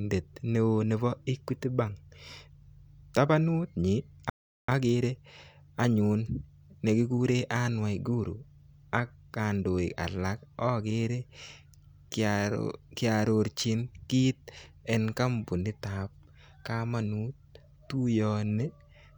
neo nebo Equity bank tabanunyin ogere anyun nekikuren Ann Waiguru ak kandoik alak ogere kiororochin kit en kampunitab komonut tuiyoni